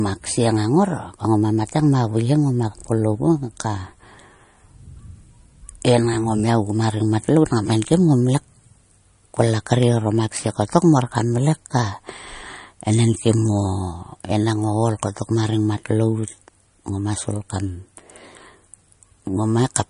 a ksie ngang ngor ko ngoma mat he nama vui ngoma kol ogu ka en ngang o mia ogu ma rengmat lout kmenkim. Ngom le kol a kre orom a ksie kottok mor kam le enekim o. Enang o ool ko ma rengmat lout. Ngoma svil kam. Ngome